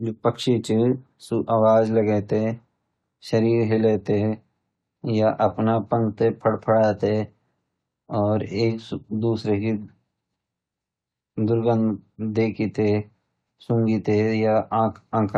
पक्षी छ आवाज़ लेगे ते शरीर हिले ते या अपने पंख ते फड़फड़ा ते और एक दूसरे की दुर्गन सूंघते या आँख